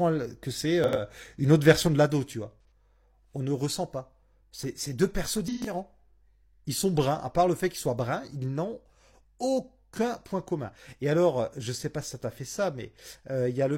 que c'est une autre version de l'ado, tu vois. On ne ressent pas. C'est deux persos différents. Ils sont bruns. À part le fait qu'ils soient bruns, ils n'ont aucun point commun. Et alors, euh, je sais pas si ça t'a fait ça, mais euh, il y a le